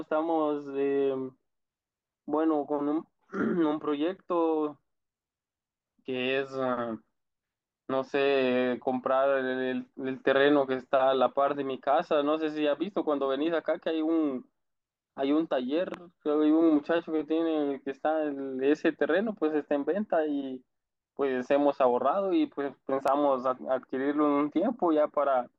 estamos, eh, bueno, con un, un proyecto que es, ah, no sé, comprar el, el- el terreno que está a la par de mi casa. No sé si has visto cuando venís acá que hay un Hay un taller, creo que hay un muchacho que tiene, que está en ese terreno, pues está en venta y pues hemos ahorrado y pues pensamos a- adquirirlo en un tiempo ya para